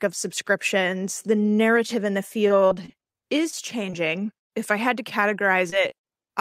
of subscriptions, the narrative in the field is changing. If I had to categorize it,